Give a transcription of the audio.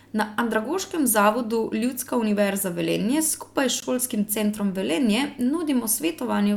Na Andragoškem zavodu Ljudska univerza Velenje skupaj s Šolskim centrom Velenje nudimo svetovanje